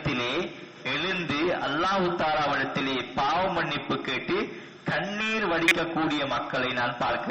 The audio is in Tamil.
நேரத்திலே எழுந்து அல்லாஹு தாராவிடத்திலே பாவ மன்னிப்பு கேட்டு கண்ணீர் வடிக்கக்கூடிய மக்களை நான் பார்க்கிறேன்